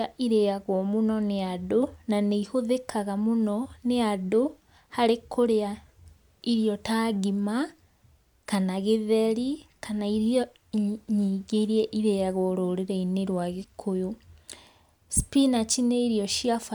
irĩagwo mũno nĩ andũ, na nĩ ĩhũthĩkaga mũno nĩ andũ, harĩ kũrĩa irio ta ngima, kana gĩtheri, kana irio nyingĩ iria irĩagwo rũrĩrĩ-inĩ rwa gĩkũyũ. [Spinach] nĩ irio cia